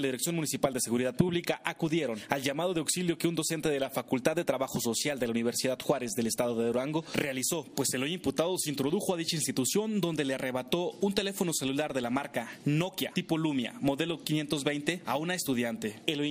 la Dirección Municipal de Seguridad Pública acudieron al llamado de auxilio que un docente de la Facultad de Trabajo Social de la Universidad Juárez del Estado de Durango realizó, pues el hoy imputado se introdujo a dicha institución donde le arrebató un teléfono celular de la marca Nokia tipo Lumia modelo 520 a una estudiante. El hoy